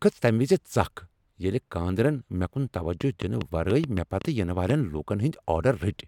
کھٔژ تمہ وز ژکھ ییٚلہ کاندرن مےٚ کُن توجہ دنہ ورٲے مےٚ پتہٕ ینہٕ والین لوکن ہنٛدۍ آرڈر رٔٹۍ۔